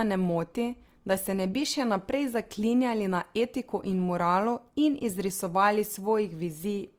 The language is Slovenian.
ne moti, da se ne bi še naprej zaklinjali na etiko in moralo in izrisovali svojih vizij